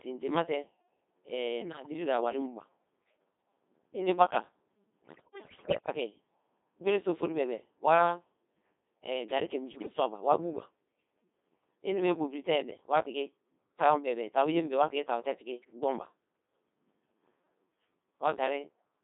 i dein mate ina diri dawo wari mu ba; enebaka ja saki gberi so-fori bebe wa garri ke minji bio suaba wa bu ba, eneme bobri te-i be wa piki tawo bebe, tawo ye emi bebe wa piki tawo te piki gboin ba, wa garri